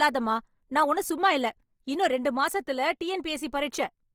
சொல்லாதமா! நான் ஒன்னும் சும்மா இல்ல, இன்னும் ரெண்டு மாசத்துல டிஎன்பிஎஸ்சி பரீட்சை!